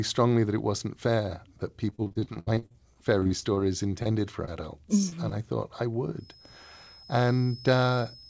strongly that it wasn't fair that people didn't write fairy stories intended for adults. Mm-hmm. And I thought I would. And uh,